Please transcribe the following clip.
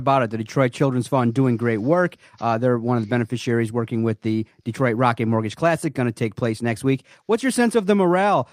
about it. The Detroit Children's Fund doing great work. Uh, they're one of the beneficiaries working with the Detroit Rocket Mortgage Classic, going to take place next week. What's your sense of the morale